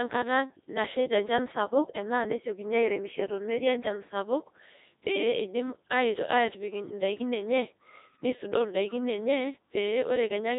enkata nasheita enchan sapuk enaa nesiokini airemisho metii enchan sapuk, pee idim atipik idaikin enye, nisudoo daikin enye pee ore kenya